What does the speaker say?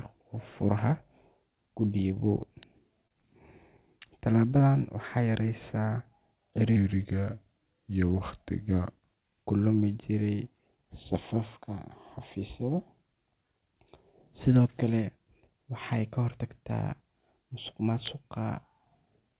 uu faraha ka dhiibo. Tallaabadan waxay yareyneysaa ciriiriga iyo wakhtiga ku lumi jiray safafka xafiisyada. Sidoo kale waxay ka hortagtaa musuqmaasuqa.